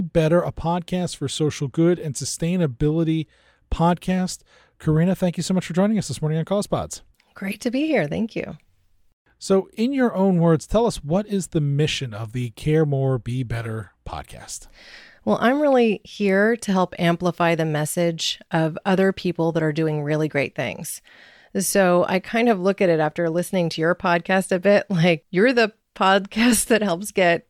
Better, a podcast for social good and sustainability podcast. Karina, thank you so much for joining us this morning on CausePods. Great to be here. Thank you. So, in your own words, tell us what is the mission of the Care More, Be Better podcast? Well, I'm really here to help amplify the message of other people that are doing really great things. So I kind of look at it after listening to your podcast a bit like you're the podcast that helps get